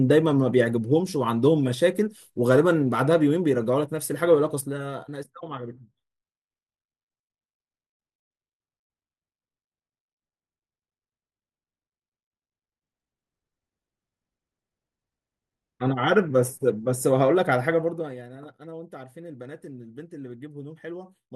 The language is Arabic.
دايما ما بيعجبهمش وعندهم مشاكل وغالبا بعدها بيومين بيرجعوا لك نفس الحاجه ويقول لك اصل انا اسلام ما عجبتني انا عارف بس بس هقول لك على حاجه برضو يعني انا انا وانت عارفين البنات ان البنت اللي بتجيب هدوم حلوه ما